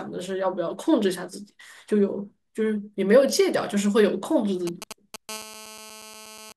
的是要不要控制一下自己，就有就是也没有戒掉，就是会有控制自己，